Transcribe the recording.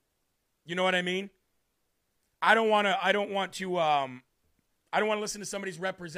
You know what I mean? I don't want to I don't want to um I don't want to listen to somebody's representative.